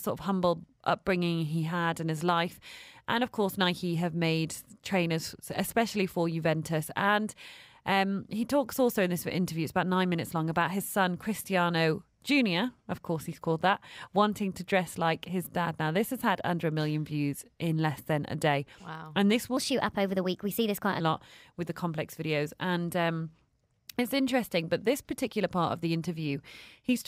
sort of humble upbringing he had in his life. And of course, Nike have made trainers, especially for Juventus. And um, he talks also in this interview, it's about nine minutes long, about his son, Cristiano Junior, of course he's called that, wanting to dress like his dad. Now, this has had under a million views in less than a day. Wow. And this will shoot up over the week. We see this quite a lot with the complex videos. And um, it's interesting, but this particular part of the interview, he's